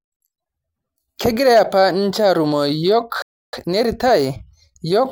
Kegirae apa ninye arumoo yiok niaritai yiok